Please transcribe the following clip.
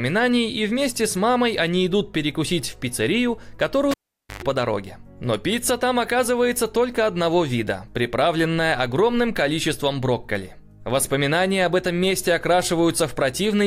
воспоминаний, и вместе с мамой они идут перекусить в пиццерию, которую по дороге. Но пицца там оказывается только одного вида, приправленная огромным количеством брокколи. Воспоминания об этом месте окрашиваются в противный